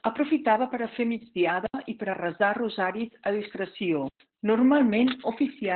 aprofitava per a fer migdiada i per a resar rosaris a discreció, normalment oficiats